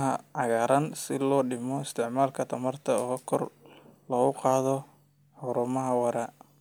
cagaaran si loo dhimo isticmaalka tamarta oo kor loogu qaado horumar waara.